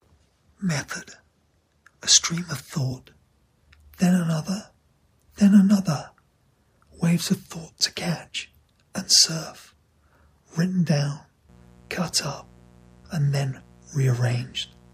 method, a stream of thought, then another, then another, waves of thought to catch and surf, written down, cut up, and then rearranged.